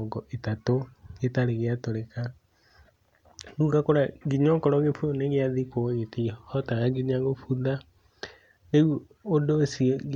ĩtatũ gitarĩ gĩatũrĩka. Rĩu ũgakora ngina okorwo gibũyũ nĩgĩathikwo gĩtihotaga ngina gũbũtha, rĩu ũndũ ũcio